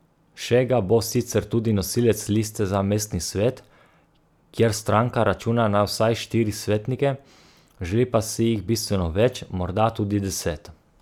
Šega bo sicer tudi nosilec liste za mestni svet, kjer stranka računa na vsaj štiri svetnike, želi pa si jih bistveno več, morda tudi deset.